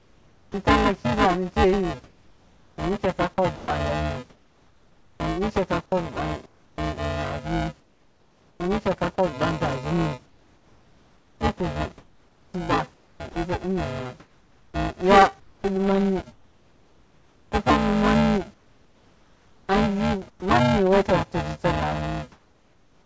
ti talla kirani keyi ma. Meke bha kwobi ɓang lenyam. Ma mike bha kwabi bang na zunim. Ma meke ka kwobi bang da zunim, duku zum sibbani dita dimema mo diya pidi monni ti pomu monni anghete mani wafa ri talamunim,